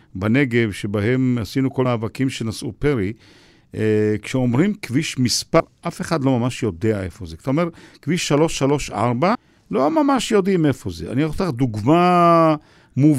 בנגב, שבהם עשינו כל מאבקים שנשאו פרי, Uh, כשאומרים כביש מספר, אף אחד לא ממש יודע איפה זה. אתה אומר, כביש 334, לא ממש יודעים איפה זה. אני רוצה לך דוגמה